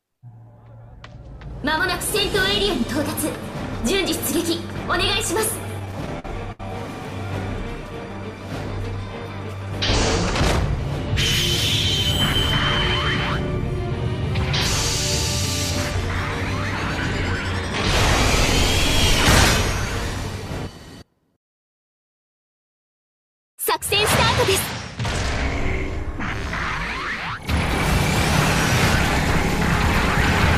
作戦スタートです